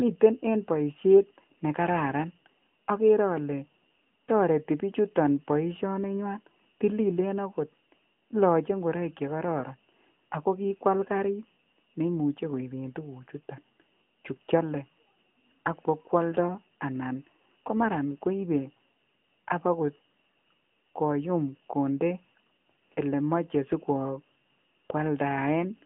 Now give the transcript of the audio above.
miten en boisyeet negararan, ogeree ole toreti bichuton boisyeet ninywaan tililen agoot iloche ngoroik chegororon ago kikwaal gariit neimuche koibeen tuguk chuton kyole ak bokwoldoo anan komaraan koibee koyuum kondee olemoche sigogwaldaeen